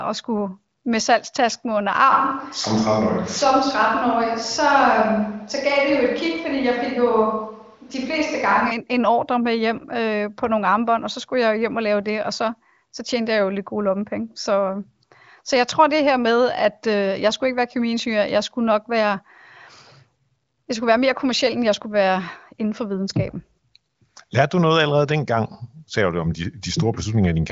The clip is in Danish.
og skulle med salgstasken under armen. Som 13-årig. Som 13-årig. Så, øhm, så gav det jo et kig, fordi jeg fik jo de fleste gange en, en ordre med hjem øh, på nogle armbånd, og så skulle jeg jo hjem og lave det, og så, så tjente jeg jo lidt gode lommepenge. Så, så jeg tror det her med, at øh, jeg skulle ikke være kemiingeniør, jeg skulle nok være, jeg skulle være mere kommersiel, end jeg skulle være inden for videnskaben. Lærte du noget allerede dengang, sagde du om de, de store beslutninger i din